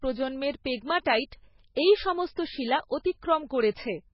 প্রজন্মের পেগমাটাইট এই সমস্ত শিলা অতিক্রম করেছে।